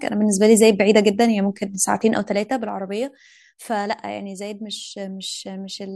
انا بالنسبه لي زايد بعيده جدا هي ممكن ساعتين او ثلاثه بالعربيه فلا يعني زايد مش مش مش